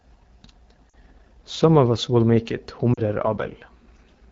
- «Some of us will make it», humrer Abel.